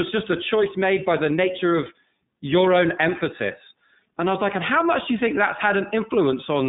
was just a choice made by the nature of your own emphasis. And I was like, and how much do you think that's had an influence on